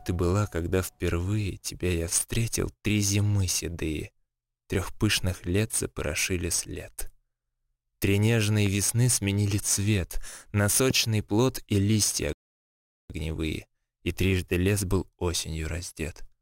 ты была, когда впервые тебя я встретил три зимы седые. Трех пышных лет запорошили след. Три нежные весны сменили цвет на сочный плод и листья огневые, и трижды лес был осенью раздет.